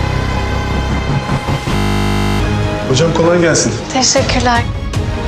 Hocam kolay gelsin. Teşekkürler.